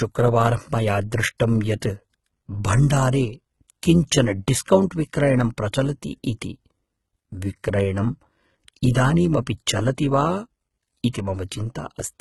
गतशुक्रवारं मया दृष्टम् यत् भण्डारे किञ्चन डिस्कौण्ट् विक्रयणं प्रचलति इति, विक्रयणं इदानीमपि चलति वा इति मम चिन्ता अस्ति।